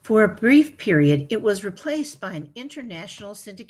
For a brief period it was replaced by an international